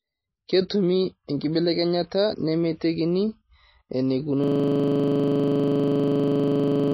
ketumi enkibelekenyata nemeitekini eneikununo